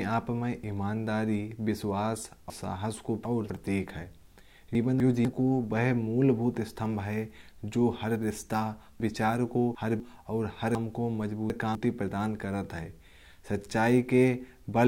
आप में ईमानदारी। विश्वास और साहस का प्रतीक है ये जीवन का वो मूलभूत स्तम्भ है। जो हर रिश्ते हर विचार और हर काम को मजबूती प्रदान करता है। सच्चाई के बल